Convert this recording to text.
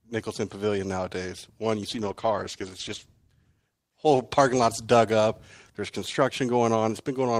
Nicholson Pavilion nowadays. One, you see no cars because it's just whole parking lot's dug up. There's construction going on. It's been going on